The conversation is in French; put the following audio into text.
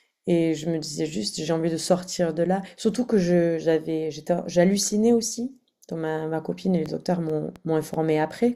et je me disais juste: «J'ai envie de sortir de là». Surtout que je j'avais j'étais j'hallucinais aussi, dont ma ma copine et les docteurs m'ont m'ont informé après,